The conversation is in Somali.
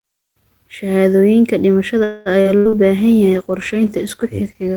Shahaadooyinka dhimashada ayaa loo baahan yahay qorsheynta isku xigxiga.